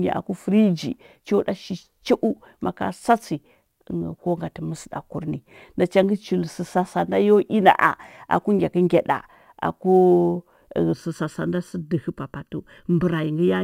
nyi aku fəriji cho da shish’u maka satsi ko ngatə məsədaka kur ni nachangə chull sə sasa nda yo i na’a aku ngyakəngyada aku sə sasa nda sə dəhə papatəu, mɓərai nə ya